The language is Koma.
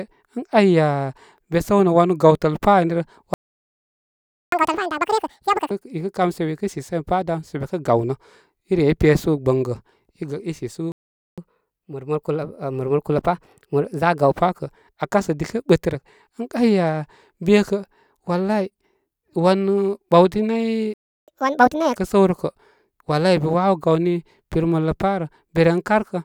ə aya be səw nə wan gawtəl lə pa an rə wan gawtəl pā ani da gbakəryə kə yabə kə i kə kasebe kan be kə' si səm pa dan sə be kə gawnə i re i pe su gbəŋgə i sisu murməl kul ə murməl kulə pa za gaw pa kə a kasə dikə ɓitəraturunk ən anya bekə walai wan ɓawdini nay-wan ɓawdini nay ani kə səw rə kə' wallahi be wawo gawni pirməl lə parə be ren kar kə